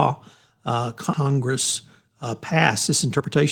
uh, co- Congress uh, passed. This interpretation,